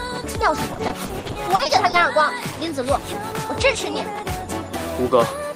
要是我在旁边，我也给他两耳光。林子路，我支持你。吴哥，